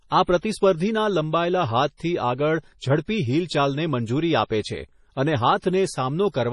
આ પ્રતિસ્પર્ધીના લંબાયેલા હાથથી આગળ ઝડપી હિલચાલને મંજૂરી આપે છે અને હાથને સામનો કરવા